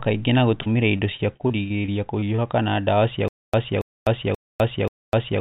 kaingĩ na gũtũmĩra indo cia kũrigĩrĩria kũhiuha kana dawa cia